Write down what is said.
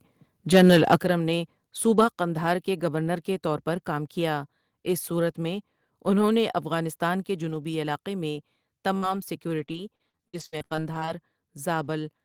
general Akram نے صوبہ قندھار کے گورنر کے طور پر کام کیا اس صورت میں، انہوں نے افغانستان کے جنوبی علاقے میں تمام سیکورٹی، جس میں قندھار، زابل،